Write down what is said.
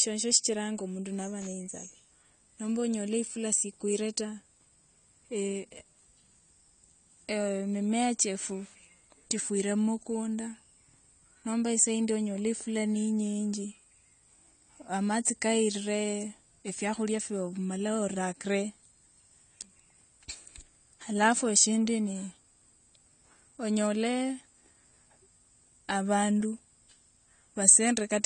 nisho shichiranga mundu naba niinzala, nomba onyole ifula siikwire ta ee mimea chiefu chifwire mumukunda nomba isaa yindi onyole ifula niinyinji amatsi kayirire efiakhulia fyomala orakire, alafu eshindi ni onyole abandu basenere kata